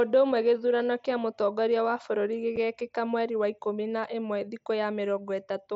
Oũndũũmwe gĩthũrano kĩa mũtongoria wa bũrũri gĩgekĩka mweri wa ikũmi na ĩmwe thĩkũya mĩrongo ĩtatũ.